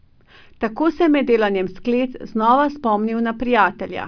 Tako se je med delanjem sklec znova spomnil na prijatelja.